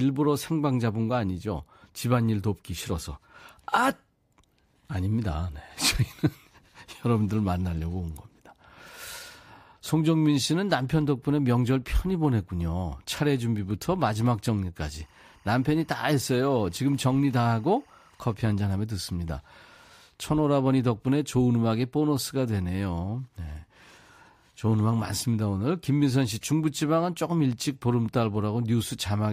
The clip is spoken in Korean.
일부러 생방 잡은 거 아니죠? 집안일 돕기 싫어서. 아! 아닙니다. 네. 저희는 여러분들 만나려고 온 겁니다. 송정민 씨는 남편 덕분에 명절 편히 보냈군요. 차례 준비부터 마지막 정리까지. 남편이 다 했어요. 지금 정리 다 하고 커피 한잔 하며 듣습니다. 천오라버니 덕분에 좋은 음악의 보너스가 되네요. 네. 좋은 음악 많습니다, 오늘. 김민선 씨, 중부지방은 조금 일찍 보름달 보라고 뉴스 자막에서